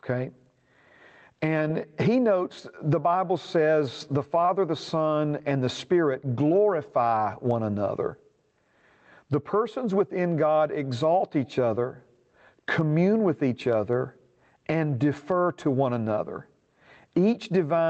Okay. And he notes the Bible says the Father, the Son, and the Spirit glorify one another. The persons within God exalt each other, commune with each other, and defer to one another. Each divine